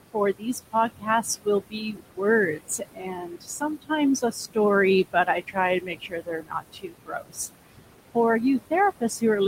for these podcasts will be words and sometimes a story, but I try to make sure they're not too gross. For you therapists who are